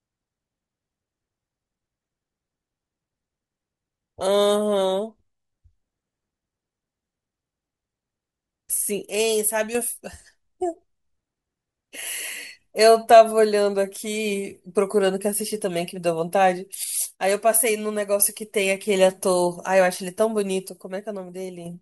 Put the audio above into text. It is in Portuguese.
Aham. Sim. Hein, sabe o. Eu tava olhando aqui, procurando o que assistir também, que me deu vontade. Aí eu passei num negócio que tem aquele ator. Ai, eu acho ele tão bonito. Como é que é o nome dele?